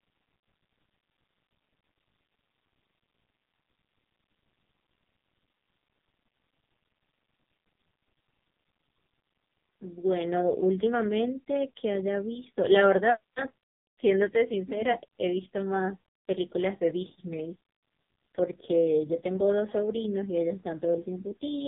Bueno, últimamente que haya visto, la verdad, siéndote sincera, he visto más películas de Disney. porque yo tengo dos sobrinos y ellos están todo el tiempo, tía,